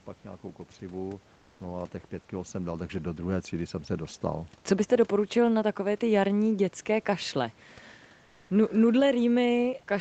pak nějakou kopřivu No a těch pět kilo jsem dal, takže do druhé třídy jsem se dostal. Co byste doporučil na takové ty jarní dětské kašle? N- nudle rýmy,